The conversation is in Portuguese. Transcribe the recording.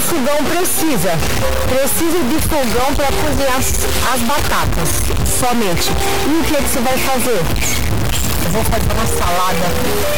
fogão, precisa. Precisa de fogão para cozinhar as, as batatas somente. E o que é que você vai fazer? Eu vou fazer uma salada